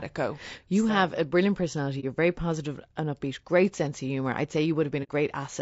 it go. You so. have a brilliant personality. You're very positive and upbeat, great sense of humor. I'd say you would have been great asset